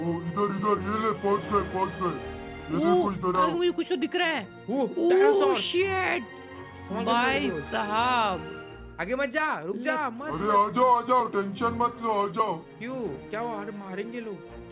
ओ इधर इधर ये ले पहुंच गए पहुंच गए आगे मुझे कुछ तो दिख रहा है शिट भाई साहब आगे मत जा रुक जा मत अरे आ जाओ आ जाओ टेंशन मत लो आ जाओ क्यों क्या हुआ अरे मारेंगे लोग